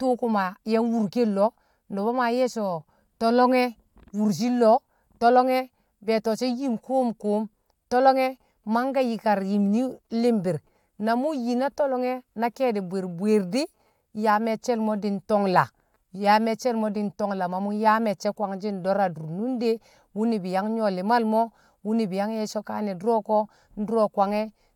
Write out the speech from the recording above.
yang wur kel loo nṵba maa nye̱ so tolonge̱ wurshin nloo, tolonge̱ be̱e̱to shi̱ nyim kṵṵm- kṵṵm, tolonge̱ mangke̱ yi̱kar yim li̱mbi̱r, na mṵ nyi na tolonge̱ na ke̱e̱di̱ bwi̱r- bwi̱r di̱, yaa me̱cce̱l di̱ ntongla mṵ ma yaa me̱cce̱ kwangshi̱n dor a dur nunde wṵ ni̱bi̱ yang nyo li̱mal mo wṵ ni̱bi̱ yang ye̱shi̱ so kaa ne̱ dṵro ko ndṵro kwange̱,